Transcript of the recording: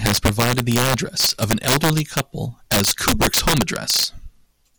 has provided the address of an elderly couple as Kubrick's home address.